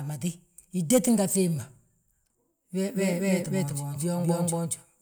Mati. Idéti ngaŧ hemma, we wee tti boonj, byooŋ boonju.